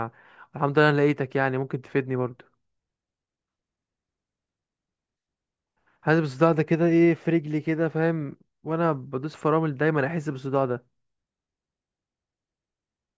الحمد لله انا لقيتك يعني ممكن تفيدني برضو حاسس بالصداع ده كده ايه في رجلي كده فاهم وانا بدوس فرامل دايما احس بالصداع ده